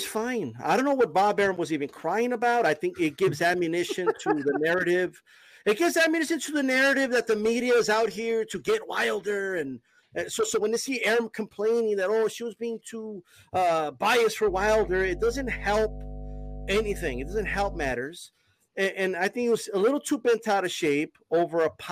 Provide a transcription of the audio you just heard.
fine. I don't know what Bob Arum was even crying about. I think it gives ammunition to the narrative. It gives ammunition to the narrative that the media is out here to get Wilder and. so, so when they see Arum complaining that oh she was being too uh, biased for Wilder, it doesn't help anything. It doesn't help matters and, and, I think he was a little too bent out of shape over a